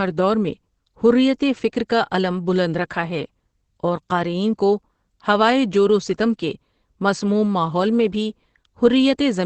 ہر دور میں حریت فکر کا علم بلند رکھا ہے اور قارئین کو ہوائے جو رو ستم کے مسموم ماحول میں بھی حریت